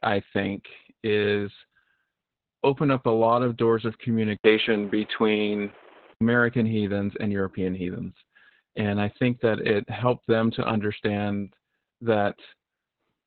i think is open up a lot of doors of communication between american heathens and european heathens and i think that it helped them to understand that